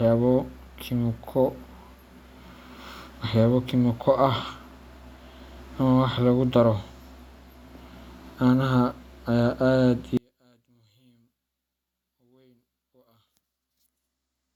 waxyaabo kiimiko ah ama wax lagu daro. Canaha ayaa aad iyo aad muhim weyn u ah.